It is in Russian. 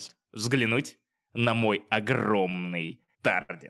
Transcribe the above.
взглянуть на мой огромный Тардис.